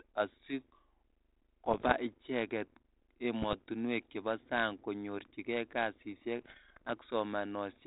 asikoba icheket emotinwek chebo sang konyorchike kasisiek ak somanosiek